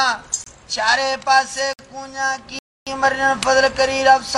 चारे पासे कुंजा की मरजन फजल करी